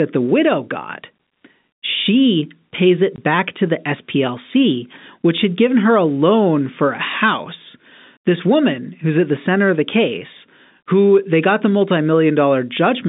that the widow got, she pays it back to the SPLC, which had given her a loan for a house. This woman who's at the center of the case, who they got the multi million dollar judgment